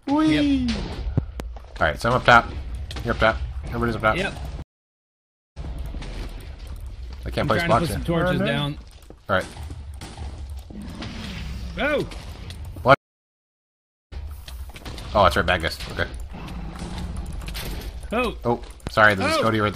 Whee. Yep. All right, so I'm up top. You're up top. Everybody's up top. Yep. I can't place blocks. To put some torches down. All right. Oh. We'll have Oh, that's right, bad guys. Okay. Oh. Oh, sorry. There's oh. a right